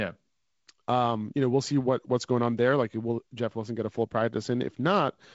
yeah, um, you know, we'll see what what's going on there. Like, will Jeff Wilson get a full practice in? If not,